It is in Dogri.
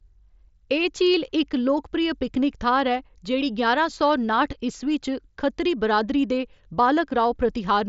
एह्‌‌ झील इक लोकप्रिय पिकनिक थाह्‌‌‌र ऐ, जेह्‌‌ड़ी ञारां सौ नाठ ईस्वी च खत्तरी बरादरी दे बालक राव प्रतिहार